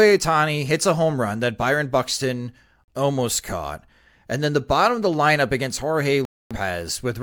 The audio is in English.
Ohtani hits a home run that Byron Buxton almost caught. And then the bottom of the lineup against Jorge Lopez with